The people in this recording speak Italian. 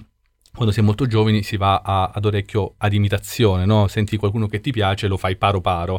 quando si è molto giovani si va a, ad orecchio ad imitazione, no? senti qualcuno che ti piace e lo fai paro paro.